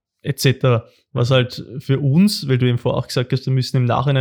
etc was halt für uns, weil du eben vorher auch gesagt hast, wir müssen im Nachhinein